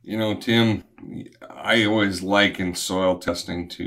You know, Tim, I always liken soil testing